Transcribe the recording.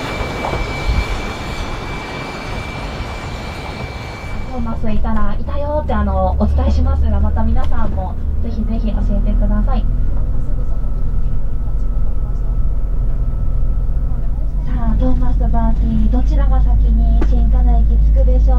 ホーマスいたらいたよってあのお伝えしますがまた皆さんもぜひぜひ教えてくださいトーマスとバーティーどちらが先に新金田駅着くでし